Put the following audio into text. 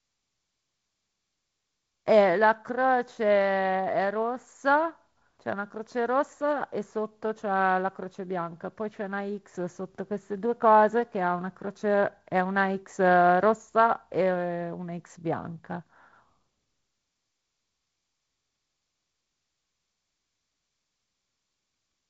E la croce è rossa, c'è una croce rossa e sotto c'è la croce bianca. Poi c'è una X sotto queste due cose che ha una croce, è una X rossa e una X bianca.